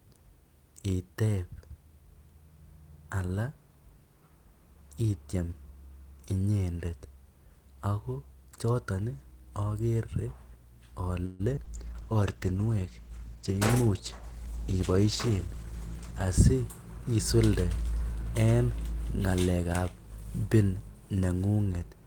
iteeb anan ityem inyended ako chotoon agere ale ortinweek che imuuch iboisien asi isuldee en ngalek ab pin nengunget